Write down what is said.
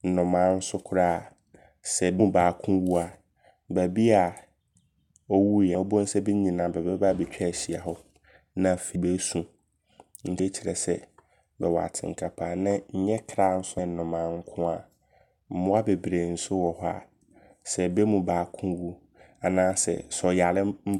nnomaa nso koraa. Sɛ bɛmu baako wu a,baabi a ɔwuuiɛ no wobɛhunu sɛ bɛ nyinaa bɛba abɛtwa ahyia hɔ. Na afei bɛɛsu. Nti wei kyerɛ sɛ, bɛwɔ atenka. Ne nyɛ kra nso ne nnomaa nkoaa. Mmoa bebree nso wɔ hɔ a, sɛ bɛmu baako wu anaasɛ ɔyare